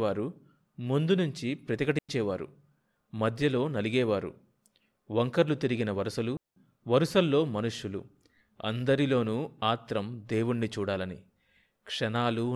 ముందు నుంచి ప్రతిఘటించేవారు మధ్యలో నలిగేవారు వంకర్లు తిరిగిన వరుసలు వరుసల్లో మనుష్యులు అందరిలోనూ ఆత్రం దేవుణ్ణి చూడాలని క్షణాలు